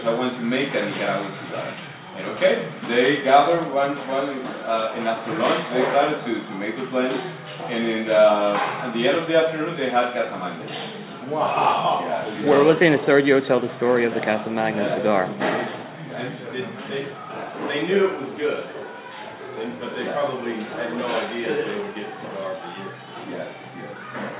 I want to make a Nicaraguan cigar. And okay, they gathered one, one and uh, after lunch they started to, to make the plan. And in the, uh, at the end of the afternoon they had Casa Magna. Wow. Yeah. We're listening to Sergio tell the story of the Casa Magna cigar. And they, they, they knew it was good, but they probably had no idea